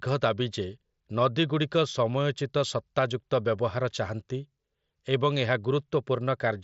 ଦାବି ଯେ ନଦୀଗୁଡ଼ିକ ସମୟୋଚିତ ସତ୍ତାଯୁକ୍ତ ବ୍ୟବହାର ଚାହାନ୍ତି, ଏବଂ ଏହା ଗୁରୁତ୍ଵପୂର୍ଣ୍ଣ କାର୍ଯ୍ୟ